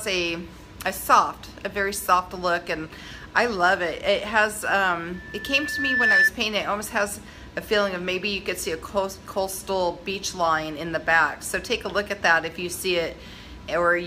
a, a soft, a very soft look and I love it. It has, um, it came to me when I was painting, it almost has a feeling of maybe you could see a coastal beach line in the back. So take a look at that if you see it or you,